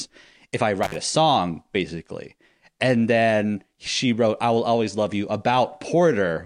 if I write a song, basically. And then she wrote, I Will Always Love You about Porter